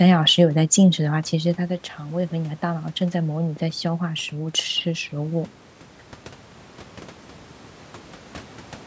三小时有在进食的话，其实他的肠胃和你的大脑正在模拟在消化食物、吃食物，